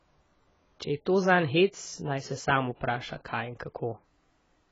Če je to zanj hec, naj se sama vpraša, kaj in kako.